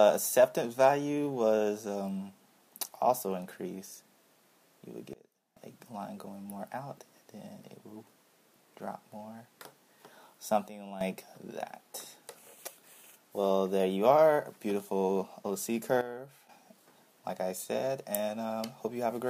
uh, acceptance value was um, also increased, you would get a line going more out, and then it will drop more. Something like that. Well, there you are. Beautiful OC curve, like I said, and um, hope you have a